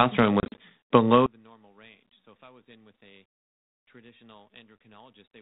testosterone was below the normal range. So if I was in with a traditional endocrinologist, they